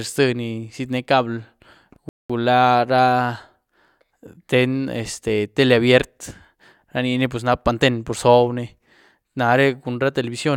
zté ní ziet´né cabl´ gula ra xten este tele abier´t raniní pues nap´anten por zoobní. Nare cun ra telebisyony